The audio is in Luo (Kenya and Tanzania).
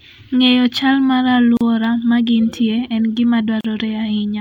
Ng'eyo chal mar alwora ma gintie en gima dwarore ahinya.